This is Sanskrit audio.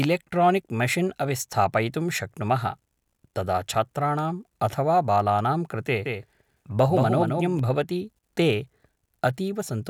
इलेक्ट्रानिक् मषिन् अपि स्थापयितुं शक्नुमः तदा छात्राणाम् अथवा बालानां कृते बहु मनोज्ञं भवति ते अतीवसन्तोषेण